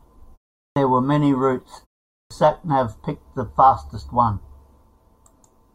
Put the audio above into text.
There were many routes, the sat-nav picked the fastest one.